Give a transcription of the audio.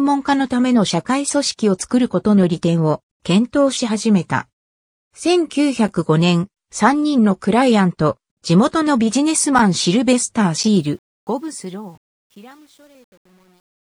門家のための社会組織を作ることの利点を検討し始めた。1905年、3人のクライアント、地元のビジネスマンシルベスター・シール、ゴブス・ロー、ヒラム書令と共に